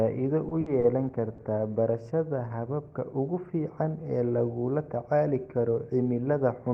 faa'iido u yeelan kartaa barashada hababka ugu fiican ee lagula tacaali karo cimilada xun.